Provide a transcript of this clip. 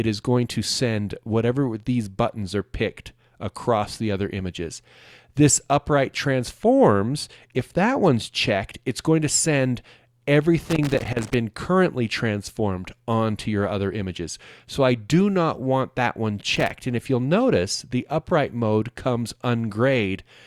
it is going to send whatever these buttons are picked across the other images. This upright transforms, if that one's checked, it's going to send everything that has been currently transformed onto your other images. So I do not want that one checked. And if you'll notice, the upright mode comes ungrayed